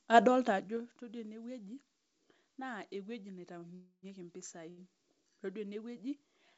eneweuji